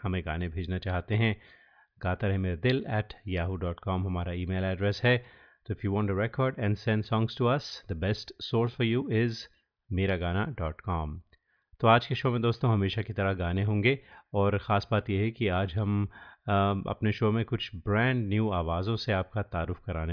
हमें गाने भेजना चाहते हैं गाता रहे मेरा दिल एट याहू डॉट कॉम हमारा ई मेल एड्रेस है तो if you want a record and send songs to us the best source for you is Mera Gaana dot com तो आज के शो में दोस्तों हमेशा की तरह गाने होंगे और ख़ास बात यह है कि आज हम अपने शो में कुछ ब्रांड न्यू आवाज़ों से आपका तारुफ कराने